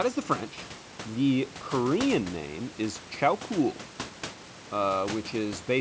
is the French. The Korean name is chaukul, uh, which is based